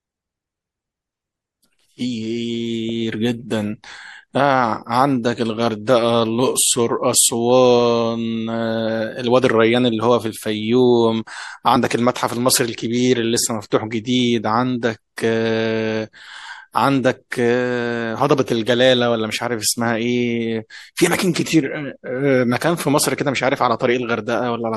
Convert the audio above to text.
كتير جدا آه عندك الغردقه الاقصر اسوان آه الوادي الريان اللي هو في الفيوم عندك المتحف المصري الكبير اللي لسه مفتوح جديد عندك آه، عندك آه، هضبة الجلالة ولا مش عارف اسمها ايه في اماكن كتير آه، آه، مكان في مصر كده مش عارف على طريق الغردقة ولا على